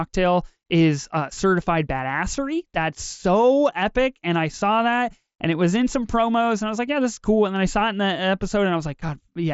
cocktail is uh, certified badassery. That's so epic. And I saw that and it was in some promos and I was like, yeah, this is cool. And then I saw it in the episode and I was like, God, yeah,